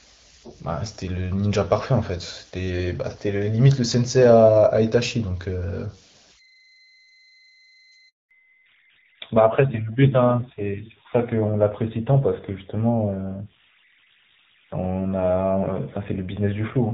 bah, c'était le ninja parfait en fait. C'était bah, c'était le- limite le sensei à, à Itachi donc euh, bah après c'est le but hein, c'est c'est pour ça qu'on l'apprécie tant parce que justement euh, on a enfin c'est le business du flou. hein.